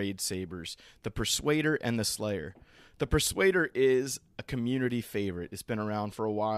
grade sabers, the Persuader and the Slayer. The Persuader is a community favorite. It's been around for a while,